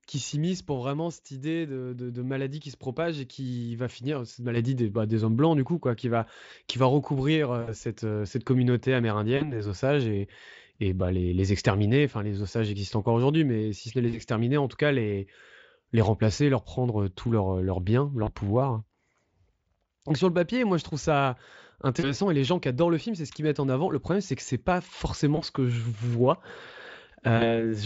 qui s'immisce pour vraiment cette idée de, maladie qui se propage et qui va finir, cette maladie des, bah, hommes blancs du coup, quoi, qui va, qui va recouvrir euh, cette, euh, cette communauté amérindienne des Osages et, et bah, les, exterminer. Enfin, les Osages existent encore aujourd'hui, mais si ce n'est les exterminer, en tout cas les, les remplacer, leur prendre euh, Tout leur leur bien, leur pouvoir. Hein. Donc sur le papier, moi je trouve ça intéressant et les gens qui adorent le film, c'est ce qu'ils mettent en avant. Le problème, c'est que c'est pas forcément ce que je vois. Euh, je